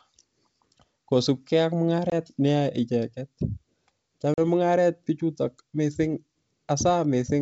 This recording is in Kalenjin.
kosubkei ak mung'aret neyoei icheget chamei mung'aret bichutok mising' hasa mising'